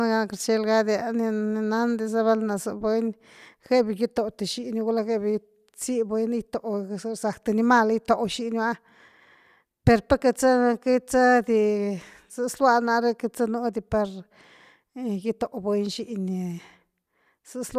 na queity rchel gadiani nandisia valna sa buny, gebiu gito th xiñ, gula gebiu zi buny, gitoo, za rsack th animal gitoo xiñá, per pat queity sa, queity sa di, zë slua nare, queity sa nú di par gitoo buny xiñni. Zë